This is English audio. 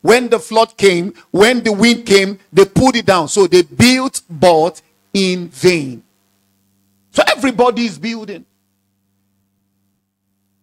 when the flood came, when the wind came, they pulled it down. So they built but in vain. So everybody is building.